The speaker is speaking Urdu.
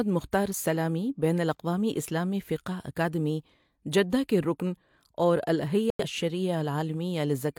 مختار السلامی بین الاقوامی اسلامی فقہ اکادمی، جدہ کے رکن اور الهيئة الشرعية العالمية للزكاة